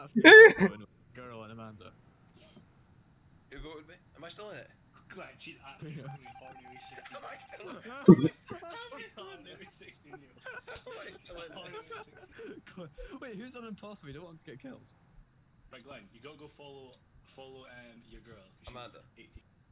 Ooh! and Amanda. Who voted me? Am I still in it? Wait, who's on Impossible. We don't want to get killed. Right, Glenn, you gotta go follow follow um, your girl. Amanda. 18.